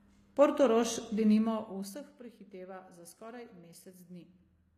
Portorož denimo v vseh prehiteva za skoraj mesec dni.